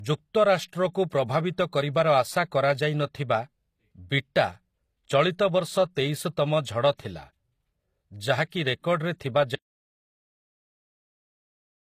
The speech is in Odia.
ଯୁକ୍ତରାଷ୍ଟ୍ରକୁ ପ୍ରଭାବିତ କରିବାର ଆଶା କରାଯାଇନଥିବା 'ବିଟା' ଚଳିତ ବର୍ଷ ତେଇଶତମ ଝଡ଼ ଥିଲା, ଯାହାକି ରେକର୍ଡରେ ଥିବା